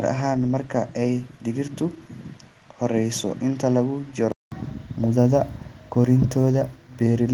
ahaan marka ay digirtu korayso. Inta lagu jiro muddada koritaanka,